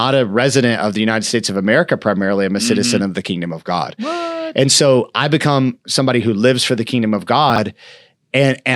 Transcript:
not a resident of the united states of america primarily i'm a mm-hmm. citizen mm-hmm. of the kingdom of god what? and so i become somebody who lives for the kingdom of god and and